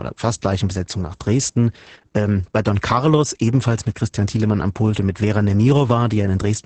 oder fast gleichen Besetzung nach Dresden. Ähm, bei Don Carlos ebenfalls mit Christian Thielemann am Pult und mit Vera Nemirova, die ja in Dresden